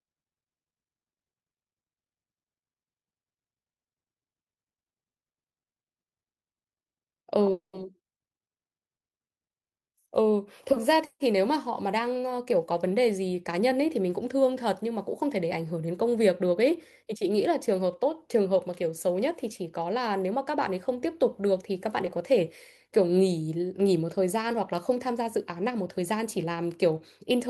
Ừ. Ừ. Thực ra thì nếu mà họ mà đang ờ, kiểu có vấn đề gì cá nhân ấy thì mình cũng thương thật nhưng mà cũng không thể để ảnh hưởng đến công việc được ấy. Thì chị nghĩ là trường hợp tốt, trường hợp mà kiểu xấu nhất thì chỉ có là nếu mà các bạn ấy không tiếp tục được thì các bạn ấy có thể kiểu nghỉ nghỉ một thời gian hoặc là không tham gia dự án nào một thời gian chỉ làm kiểu internal